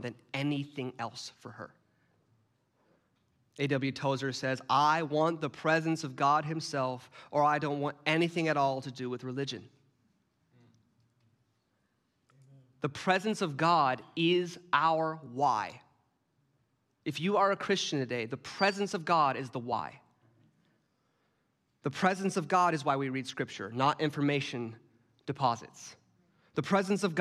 than anything else for her. A.W. Tozer says, I want the presence of God Himself, or I don't want anything at all to do with religion. Amen. The presence of God is our why. If you are a Christian today, the presence of God is the why. The presence of God is why we read Scripture, not information deposits. The presence of